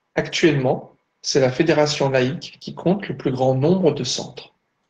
Actuellement, c'est la Fédération Laïque qui compte le plus grand nombre de centres.